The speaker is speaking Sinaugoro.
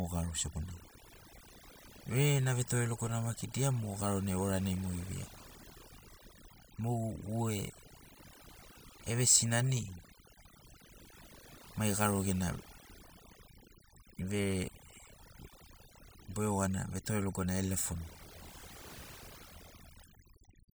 ḡaro sebonai vererena vetorelogona maki dia mo ḡaronai oranai eveiani mo wue eve sinani mai ḡaro ḡena verere boeoḡana vetorelogona elefoni